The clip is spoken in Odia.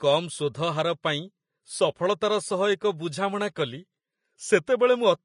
କମ୍ ସୁଧ ହାର ପାଇଁ ସଫଳତାର ସହ ଏକ ବୁଝାମଣା କଲି, ସେତେବେଳେ ମୁଁ